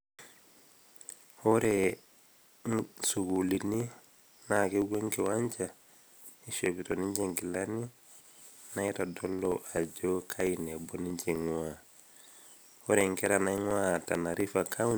ore isukulini naa kepuo enkiwanja ishopito ninche inkilani naitodolu ajo kainebo ninche ing'ua wore inkera naing'ua tanariver